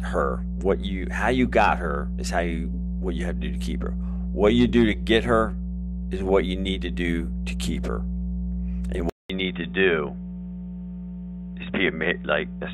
her, what you how you got her is how you what you have to do to keep her. What you do to get her is what you need to do to keep her. And what you need to do is be a like I